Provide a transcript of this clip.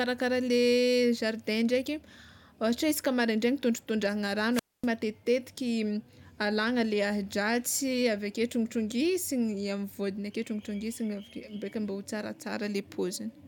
mikarakara le jardin ndraiky, ôhatra isaka maraindraigny tondratondrahana rano matetiteky alagna le ahidratsy aveke trongitrongisina amin'ny vôdiny ake trongitrongisiny aveke beka mbô tsaratsara le paoziny.